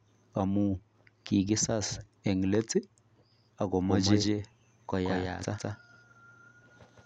amu kikisas eng let akomoche koyakta.